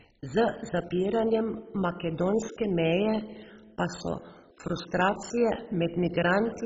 Z zapiranjem makedonske meje pa so frustracije med migranti